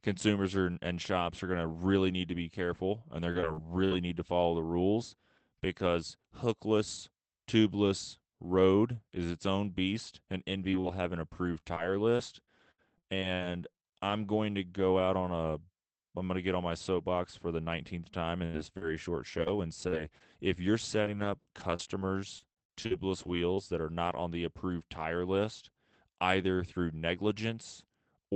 consumers are, and shops are going to really need to be careful, and they're going to really need to follow the rules because hookless, tubeless road is its own beast, and Envy will have an approved tire list, and I'm going to go out on a I'm going to get on my soapbox for the 19th time in this very short show and say if you're setting up customers tubeless wheels that are not on the approved tire list, either through negligence